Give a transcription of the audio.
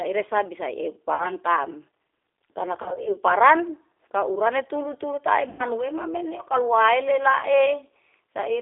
sabisa euw paranta taem, kalau euw paran kaurane tulu-tulu tae manuwema menyo kalu waelelae saire